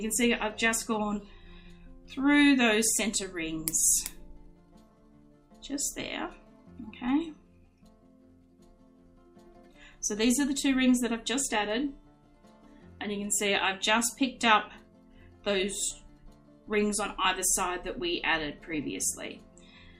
can see I've just gone through those center rings just there okay so these are the two rings that I've just added and you can see I've just picked up those rings on either side that we added previously